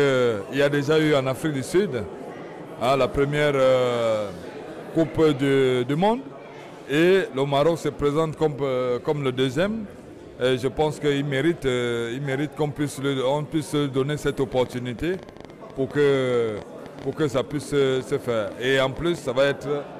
que, il y a déjà eu en Afrique du Sud hein, la première euh, coupe du, du, monde et le Maroc se présente comme, comme le deuxième. Et euh, je pense qu'il mérite, euh, il mérite qu'on puisse, donner cette opportunité pour que, pour que ça puisse euh, se faire. Et en plus, ça va être